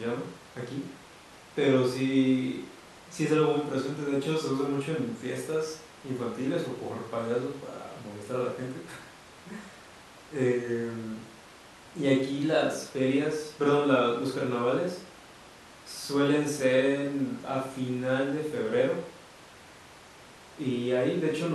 llama aquí. pero sí, sí es algo muy presente. De hecho, se usa mucho en fiestas infantiles o por payasos para molestar a la gente. Em, y aquí las ferias, perdón, la- los carnavales suelen ser en, a final de febrero. Y ahí, de hecho,